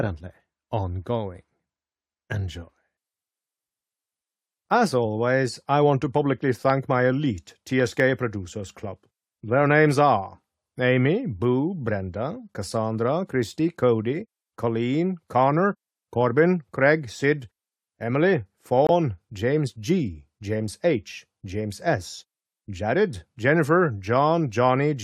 apparently ongoing. Enjoy. As always, I want to publicly thank my elite TSK Producers Club. Their names are Amy, Boo, Brenda, Cassandra, Christy, Cody, Colleen, Connor, Corbin, Craig, Sid, Emily, Fawn, James G, James H, James S, Jared, Jennifer, John, Johnny,